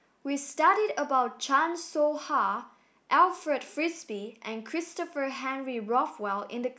we studied about Chan Soh Ha Alfred Frisby and Christopher Henry Rothwell in the